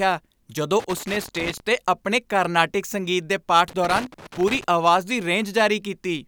ਜਦੋਂ ਉਸਨੇ ਸਟੇਜ 'ਤੇ ਆਪਣੇ ਕਾਰਨਾਟਿਕ ਸੰਗੀਤ ਦੇ ਪਾਠ ਦੌਰਾਨ ਪੂਰੀ ਆਵਾਜ਼ ਦੀ ਰੇਂਜ ਜਾਰੀ ਕੀਤੀ।